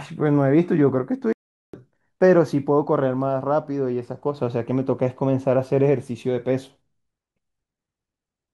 Pues no he visto, yo creo que estoy pero sí puedo correr más rápido y esas cosas, o sea que me toca es comenzar a hacer ejercicio de peso.